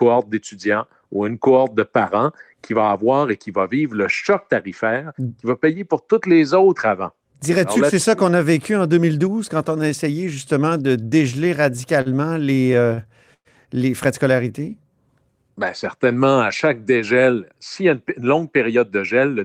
cohorte d'étudiants ou une cohorte de parents qui va avoir et qui va vivre le choc tarifaire, mm. qui va payer pour toutes les autres avant. Dirais-tu que c'est ça qu'on a vécu en 2012 quand on a essayé justement de dégeler radicalement les, euh, les frais de scolarité? Bien, certainement, à chaque dégel, s'il y a une, longue période de gel, le